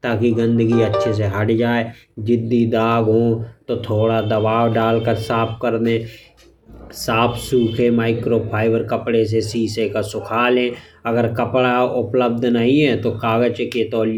ताकि गंदगी अच्छे से हट जाए। जिद्दी दाग हो तो दबाव डालकर साफ कर दें। साफ सूखे माइक्रो फाइबर कपड़े से शीशे को सुखा लें अगर कपड़ा उपलब्ध नहीं है। तो कागज के तौलियों